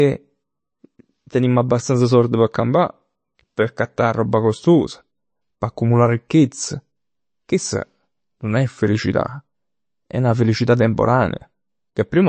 tenimm abbastanza sord p' campà. P' accattà 'a roba costosa. P' accumulà 'a ricchezza. Chest nun è felicità. È na felicità temporanea che prima